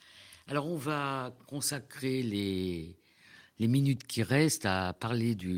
Alors on va consacrer les, minutes qui restent à parler